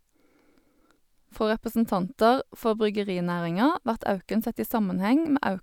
Frå representantar for bryggerinæringa vert auken sett i samanheng med